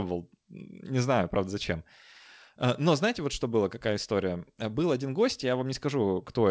попробовал. Не знаю, правда, зачем. Э, но знаете, вот что было, какая история? Э, был один гость, я вам не скажу, кто